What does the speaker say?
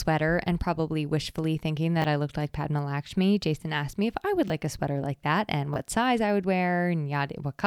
sweater, and probably wishfully thinking that I looked like Padma Lakshmi, Jason asked me if I would like a sweater like that and what size I would wear and yada, what